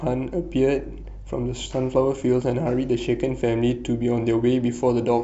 gun appeared from the sunflower fields and hurried the shaken family to be on their way before the dogs